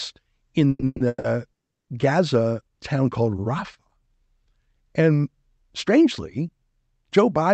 in the Gaza town called Rafah. And strangely, Joe Biden